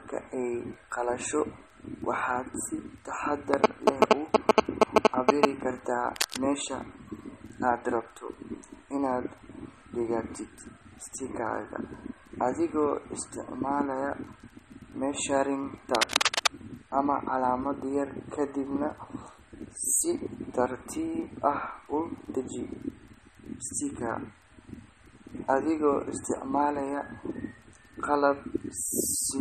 Marka ay qalasho, waxaad si taxaddar leh u cabbiri kartaa meesha aad rabto inaad dhigtid sticker-ka, adigoo isticmaala measuring tape ama calaamad yar. Kadibna si tartiib ah u dheji sticker-ka, adigoo isticmaalaya qalab simaya.